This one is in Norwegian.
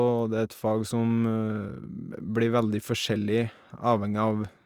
Og det et fag som blir veldig forskjellig avhengig av